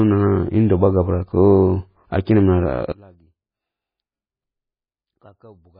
ma dob ba gapira ka keb bugham